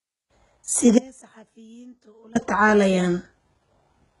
Sidee tacaalayaan?